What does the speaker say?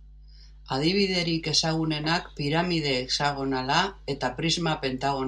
Adibiderik ezagunenak piramide hexagonala eta prisma pentagonala